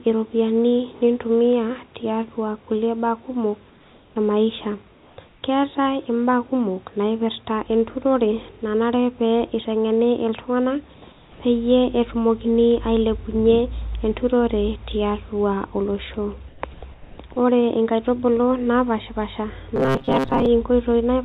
iropiani nintumia tiatua kulie baa kumok e maisha. Keetai imbaa kumok naipirta enturore nanare pee eiteng'eni iltung'anak peyie etumokini ailepunye enturore tiatua olosho. Ore inkaitubulu napashpaasha naaketai inkoitoi